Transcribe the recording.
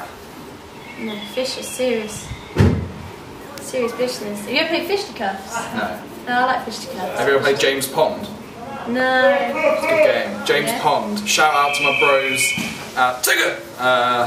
No, fish is serious. Serious business. Have you ever played Cuffs? No. No, I like fisticuffs. Have you ever played James Pond? No. It's a good game. James yeah. Pond. Shout out to my bros at Tigger! Uh,